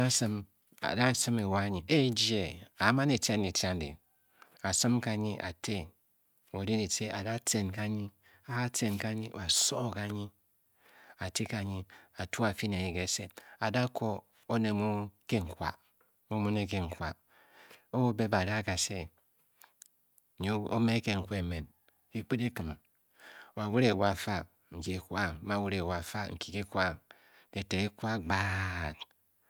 da sim, a danghe e sim ewa nyi, e-e jye, a a man e-tce ditce andi a sim kanyi a-te ori ditce a da tcen kanyi, a a tcen kanyi, a a soo kanyi, a ti kanyi, a tuu a fyi ne nyi ke se, a da koo oned mu kenkwa mu mu ne kenkwa o-o be, ba ra kase, nyi o me kenkwa e men, ki kped e kim wo a wure ewa a fa a, n-kikyi kwang, amu a wuee ewa a fa ki kyi kwang, te te ku-kwa gbaad,